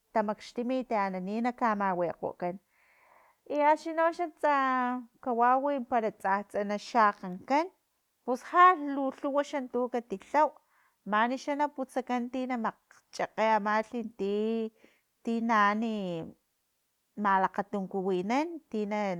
tamaxtimit anani na kamawikgokan i axino xa tsa kawaw pero tsatsi na xakgankan pus jalu lhuwa tu katilhaw mani xa na putsakan tina makgchakge amalhi ti- ti naani malakgantuwinan ti na